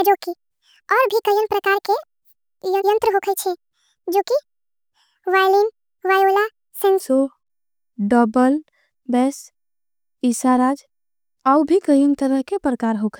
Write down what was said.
बैजोकी। और भी कईयन परकार के यंट्र होगईच्छे जो की। वैलिन, वैयोला, सेंसो, डौबल, बैस, इसाराज। आओ भी कईयन तरह के परकार